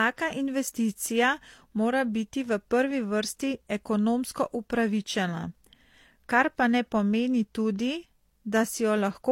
Vsaka investicija mora biti v prvi vrsti ekonomsko upravičena, kar pa ne pomeni tudi, da si jo lahko